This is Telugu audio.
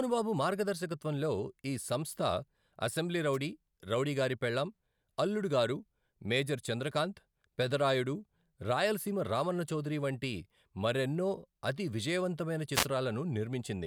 బాబు మార్గదర్శకత్వంలో ఈ సంస్థ అసెంబ్లీ రౌడీ, రౌడీగారి పెళ్ళం, అల్లుడు గారు, మేజర్ చంద్రకాంత్, పెదరాయుడు, రాయలసీమ రామన్న చౌదరి వంటి మరి ఎన్నోఅతి విజయవంతమైన చిత్రాలను నిర్మించింది.